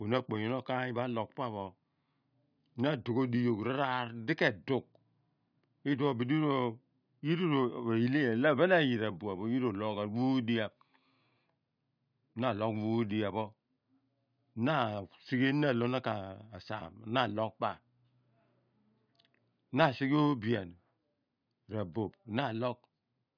na akponyon okaany pho alogh pa pho na adoghodi yogh raar di ke dugh uluon bidi ro yira ogle ephen ayira abuan pho yira abuan pho yira r' ologh ghan wuudia na ologh wuudia